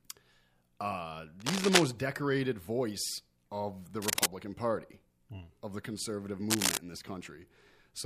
uh, he's the most decorated voice of the Republican Party, mm. of the conservative movement in this country.